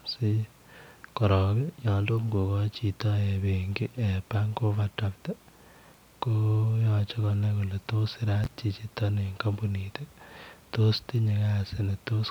si korong yaan tomah kogoi Chito agei [overdraft] ii ko yachei Konami kole tos sirat chichi toon eng kampunit ii tos tinyei kasii